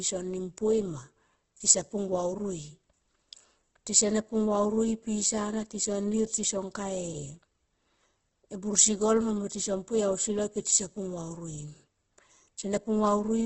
tisoni mpoi ma tisan pu vauri i tisane vauri i pisan na tison nir tison ka e bur sigol ma mo tison poi ausi loi pe tison pu vauri i tsene pu vauri